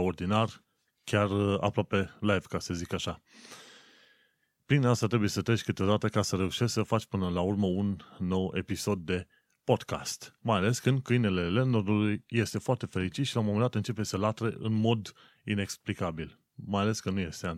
extraordinar, chiar uh, aproape live, ca să zic așa. Prin asta trebuie să treci câteodată ca să reușești să faci până la urmă un nou episod de podcast. Mai ales când câinele Lenordului este foarte fericit și la un moment dat începe să latre în mod inexplicabil mai ales că nu este